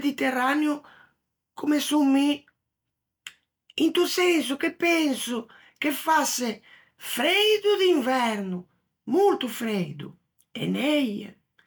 Mediterraneo comme son mi, into senso che penso che fasse freido d'inverno, molto freido, e neie,